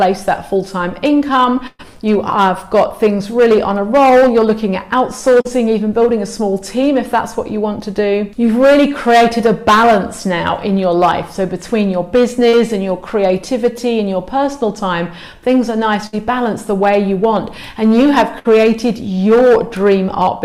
that full time income you have got things really on a roll, you're looking at outsourcing, even building a small team if that's what you want to do. You've really created a balance now in your life. So between your business and your creativity and your personal time, things are nicely balanced the way you want. And you have created your dream art